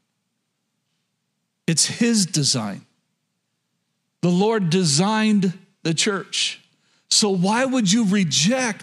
it's his design. The Lord designed the church. So, why would you reject